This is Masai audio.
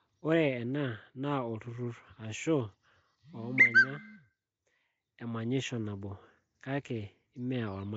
0re ena naa oltururr ashu oomanya emanyisho nabo kake mme